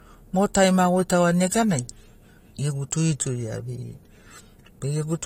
Mo taim agoitagoani neganai, gegu turituri aveirini. Be gegu